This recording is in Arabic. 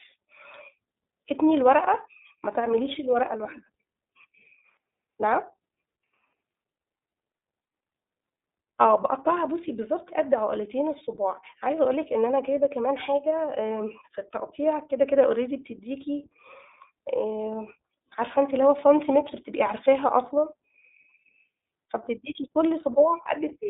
اتني الورقة ما تعمليش الورقة لوحدها نعم اه بقطعها بصي بالظبط قد عقلتين الصباع عايزه اقولك ان انا جايبه كمان حاجه آم، في التقطيع كده كده اوريدي بتديكي آم، عارفه انت اللي هو سنتيمتر بتبقي عارفاها اصلا فبتديكي كل صباع قد التاني